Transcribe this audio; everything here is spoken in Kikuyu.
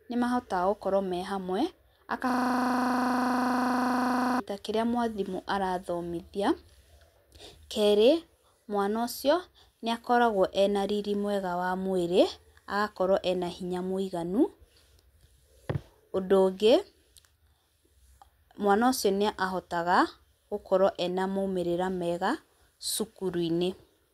nĩ mahotaga gũkorwo me hamwe, akahota kũnyita kĩrĩa mwarĩmũ arathomithia. Kerĩ, mwana ũcio nĩ akoragwo ena riri mwega wa mwĩrĩ, agakorwo ena hinya mũiganu. Ũndũ ũngĩ, mwana ũcio nĩ ahotaga gũkorwo ena maumĩrĩra mega cukuru-inĩ.